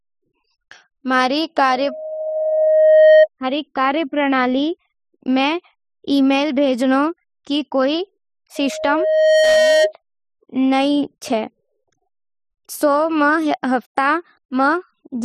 मेरी कार्यप्रणाली में ईमेल भेजण कोई सिस्टम शामिल नईं सो मैं हफ्ता में